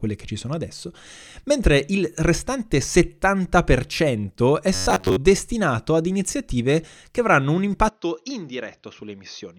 quelle che ci sono adesso, mentre il restante 70% evento è stato destinato ad iniziative che avranno un impatto indiretto sulle emissioni,